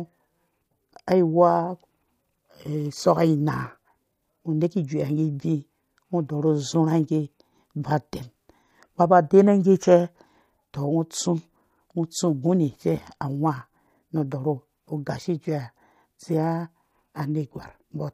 awuwa soka inaa ngɔ neke ijuɛ ha ngge ibi ngɔ dorhu zurha ngga ba den ba ba denɔ ngge cɛ tɔ ngɔ tsu guni cɛ awha nu ddorhu gashi ijuɛ ha dzowe anerh gwarmbɔ